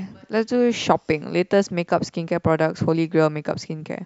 let's do shopping latest makeup skincare products holy grail of makeup skincare